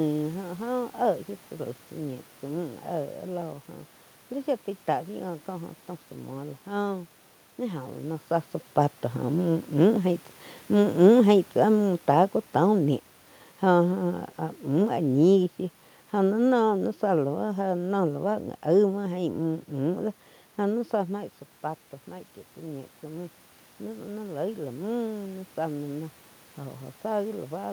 Nain jóh áh joh éh shiu tsá lá tsá ñiu lá tsa múh éh áh lóh joh li shia tai tá shiu co taum zá muo lá joh ni oh no zá zapato joh múh ain múm muh jain tsá áh mun tá ku tó nih jo-jo áh mun áh ñih shiu oh la noh ni zá la jé noh zá já aig muo áh jain mún múh do jóh nain zá maig zapato maig cha tsá ñiu tsá muh nih loig lá muh nain zá la noh joh-joh zá gi la bá